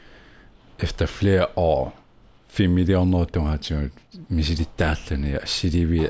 Efter flere år, familieområdet har tænkt, misilitaterne, og sidi vi er